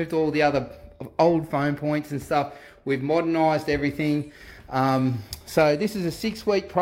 all the other of old foam points and stuff. We've modernized everything. Um, so this is a six week